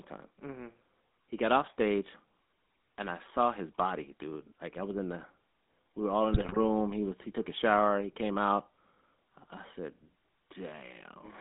time. Mm-hmm. He got off stage and I saw his body, dude. Like I was in the, we were all in this room. He was, he took a shower. He came out. I said, damn,